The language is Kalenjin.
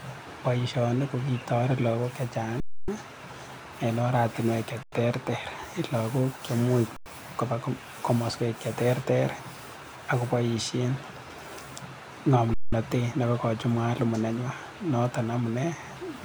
Boisoni ko kitoret lagok chechang' en oratinwek che ter ter. Lagok ko imuch koba komaswek che ter ter, akoboishien ng'omnatet ne kokachi mwalimu nenywan. Notok amune